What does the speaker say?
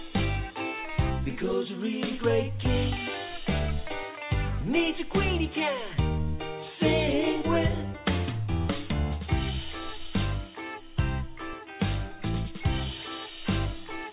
Because a really great needs a queen he sing with.